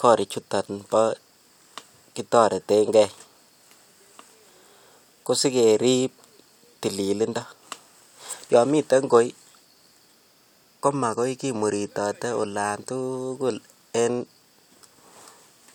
korichuton bo kitoreteng'e ko sikerib tililindo, yoon miten koi komakoi kimuritote olaan tukul